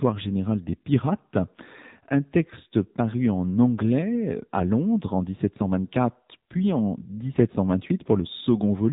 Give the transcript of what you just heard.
générale des pirates, un texte paru en anglais à Londres en 1724 puis en 1728 pour le second volume,